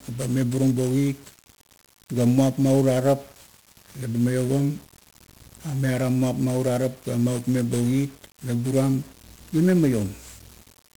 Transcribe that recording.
ga, meburung bo. Kit ga muap ma urarap ga maguk-meng bo kit, meburuam, ga ime maiom.